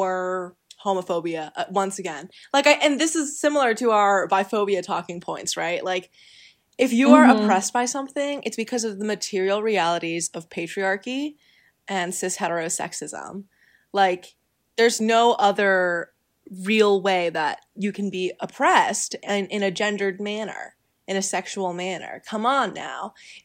or homophobia uh, once again like i and this is similar to our biphobia talking points right like if you are mm-hmm. oppressed by something it's because of the material realities of patriarchy and cis heterosexism. Like, there's no other real way that you can be oppressed and in a gendered manner, in a sexual manner. Come on now.